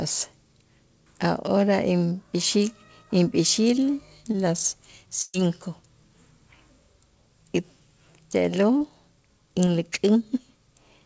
ahora inp'i'xi- inp'i'xil las cinco y te'lo' inlik'in